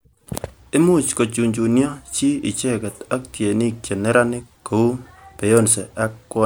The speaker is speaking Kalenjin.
Imuch kochunchunio chi icheket ak tienik che neranik kou Beyonce ak Kwony